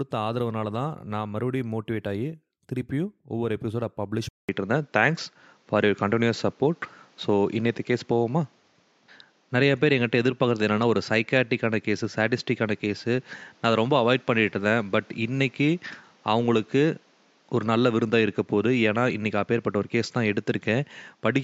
கொடுத்த ஆதரவுனால தான் நான் மறுபடியும் மோட்டிவேட் ஆகி திருப்பியும் ஒவ்வொரு எபிசோடாக பப்ளிஷ் பண்ணிகிட்டு இருந்தேன் thanks for your continuous support so இன்னத்து கேஸ் போவோமா நிறைய பேர் எங்கிட்ட எதிர்பார்க்குறது என்னென்னா ஒரு சைக்காட்டிக்கான கேஸு சாட்டிஸ்டிக்கான கேஸு நான் அதை ரொம்ப அவாய்ட் பண்ணிகிட்டு இருந்தேன் பட் இன்றைக்கி அவங்களுக்கு ஒரு நல்ல விருந்தாக இருக்க போகுது ஏன்னா இன்றைக்கி அப்பேற்பட்ட ஒரு கேஸ் தான் எடுத்திருக்கேன்